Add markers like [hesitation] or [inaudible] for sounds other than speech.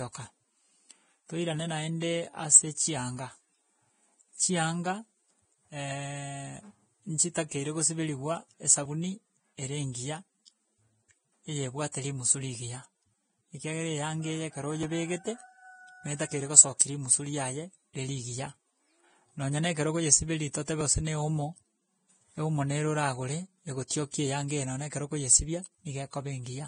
Toirane naende ase chianga, chianga [hesitation] nchitakeire gosiberiwa esabuni ere engiya eye ebwate rimusu rigiya, ekigera eyanga eye ekero oyebegete, netakeire gosokia rimusu riaye rire rigiya nonye na ekero okoyesiberi totebe gose ne omo, eomo nero oragore egotiokia eyanga eye nonye ekero okoyesibia niga ekoba engiya.